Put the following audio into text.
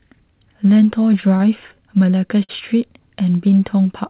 Lentor Drive Malacca Street and Bin Tong Park